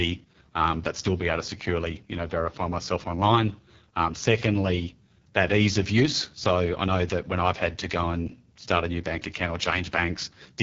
um, but still be able to securely, you know, verify myself online. Um, secondly, that ease of use. So I know that when I've had to go and start a new bank account or change banks,